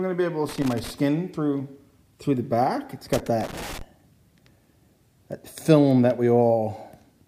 going to be able to see my skin through through the back. It's got that that film that we all